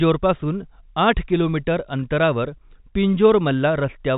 पिंजोरपासून आठ किलोमीटर अंतरावर, पिंजोर मल्ला रस्त्यावर